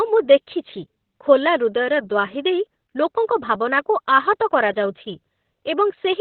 ମୁଁ ଦେଖିଛି, ଖୋଲା ହୃଦୟର ଦ୍ଵାହି ଦେଇ ଲୋକଙ୍କ ଭାବନାକୁ ଆହତ କରାଯାଉଛି, ଏବଂ ସେହି